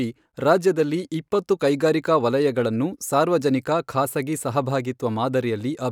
ರಾಜ್ಯದಲ್ಲಿ ಇಪ್ಪತ್ತು ಕೈಗಾರಿಕಾ ವಲಯಗಳನ್ನು ಸಾರ್ವಜನಿಕ, ಖಾಸಗಿ ಸಹಭಾಗಿತ್ವ ಮಾದರಿಯಲ್ಲಿ